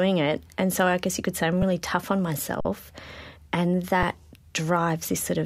doing it, and so I guess you could say I'm really tough on myself, and that drives this sort of